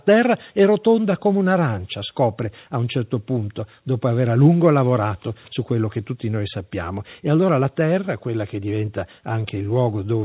Terra è rotonda come un'arancia, scopre a un certo punto, dopo aver a lungo lavorato su quello che tutti noi sappiamo. E allora la Terra, quella che diventa anche il luogo dove